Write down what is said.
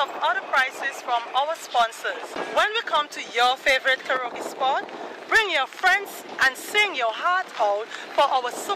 of other prizes from our sponsors. When we come to your favorite karaoke spot, bring your friends and sing your heart out for our Super